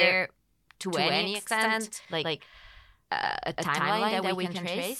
there to any extent like a timeline that we can trace?